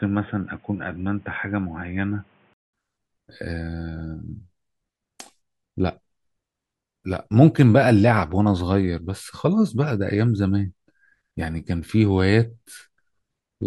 مثلا أكون أدمنت حاجة معينة آه لا لا ممكن بقى اللعب وأنا صغير بس خلاص بقى ده أيام زمان يعني كان في هوايات